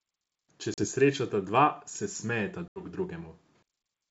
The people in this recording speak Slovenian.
Če srečata dva, se smejeta drug drugemu.